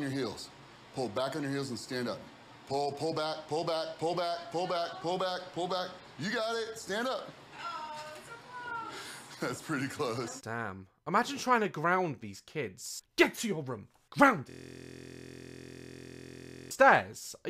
your heels. Pull back on your heels and stand up. Pull, pull back, pull back, pull back, pull back, pull back, pull back. You got it. Stand up. Oh, That's pretty close. Damn. Imagine trying to ground these kids. Get to your room. Grounded. stairs.